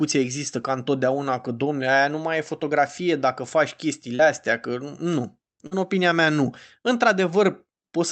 există ca întotdeauna că, domne, aia nu mai e fotografie dacă faci chestiile astea, că nu. În opinia mea, nu. Într-adevăr, poți să